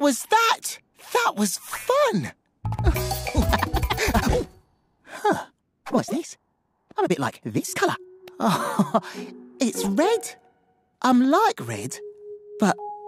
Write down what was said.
was that? That was fun! huh. What's this? I'm a bit like this colour. Oh, it's red. I'm like red, but